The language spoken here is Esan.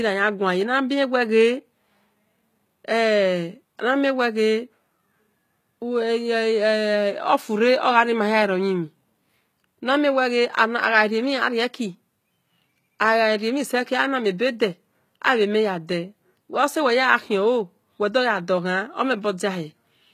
mhi kekan onu